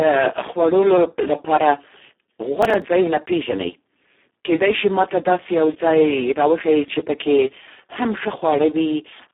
خوړلو لپاره غوره ځایونه پېژنئ. کیدای شی ما ته داسې يو ځای راوښیئ چې پکې هم ښه خواړه وي